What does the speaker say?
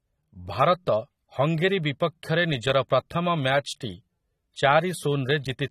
Bharat Hungary ବିପକ୍ଷରେ ନିଜର ପ୍ରଥମ ମ୍ୟାଚ୍‌ଟି ଚାରି ଶୂନରେ ଜିତିଥିଲା